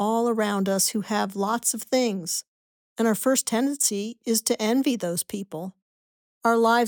all around us who have lots of things, and our first tendency is to envy those people. Our lives